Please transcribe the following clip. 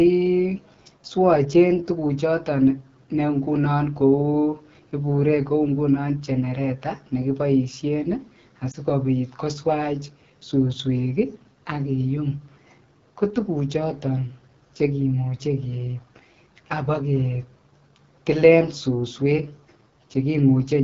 nekiswochen tukuchoton ne ngunon kouu ibure ngunon kou genereta nekiboishen asikobit koswach suswek ak kiyum, ko tukuchoton chekimuche keib abaketilen suswek chekimuche